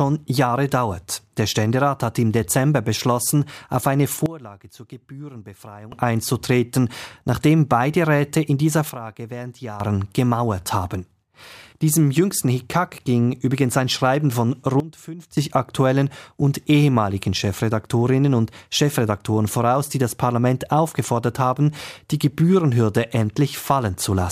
schon Jahre dauert. Der Ständerat hat im Dezember beschlossen, auf eine Vorlage zur Gebührenbefreiung einzutreten, nachdem beide Räte in dieser Frage während Jahren gemauert haben. Diesem jüngsten Hickhack ging übrigens ein Schreiben von rund 50 aktuellen und ehemaligen Chefredaktorinnen und Chefredaktoren voraus, die das Parlament aufgefordert haben, die Gebührenhürde endlich fallen zu lassen.